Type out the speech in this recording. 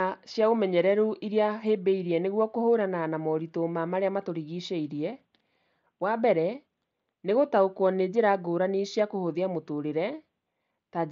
cia ũmenyereru iria hĩmbĩirie nĩguo kũhũrana na morĩtũ ma marĩa matũrigicĩirie, wa mbere, nĩgũtaũkwo nĩ njĩra ngũrani cia kũhũthia mũtũrĩre, ta